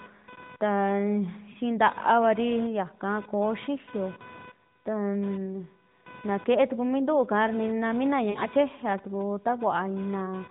taa xii ntaavari, yaka koo xijiio taa naa kee tuku mi ntuu ikara nina mina ña'a cheejeatuku ta kuva i'i naa